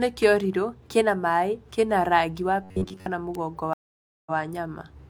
nĩ kĩoriro, kĩna maĩ, kĩna rangi wa pink kana mũgongo wa nyama.